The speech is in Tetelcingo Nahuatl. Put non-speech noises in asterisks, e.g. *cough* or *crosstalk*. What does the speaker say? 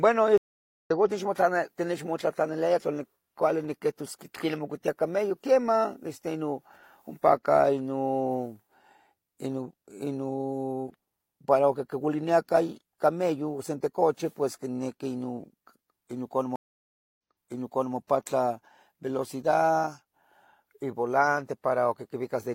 Bueno este tehutzin *hesitation* techmotlahtlaniliya tla cuali niquihtos quenih mocuitia cameyoh. ¡Quemah! Este ino *hesitation* ompacah para coliniyah sen te cameyon o sente coche pues quiniqui inon onmopatla velocida y volante para quiuicas